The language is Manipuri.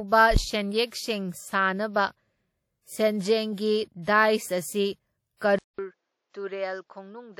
ꯇꯧꯕ ꯁꯦꯟꯌꯦꯛꯁꯤꯡ ꯁꯥꯅꯕ ꯁꯦꯟꯖꯦꯡꯒꯤ ꯗꯥꯏꯁ ꯑꯁꯤ ꯀꯔꯨꯔ ꯇꯨꯔꯦꯜ ꯈꯣꯡꯅꯨꯡꯗꯒꯤ